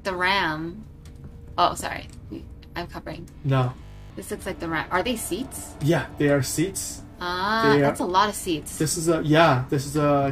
the ram. Oh, sorry. I'm covering. No. This looks like the ram. Are they seats? Yeah, they are seats. Ah, that's a lot of seats. This is a... Yeah, this is a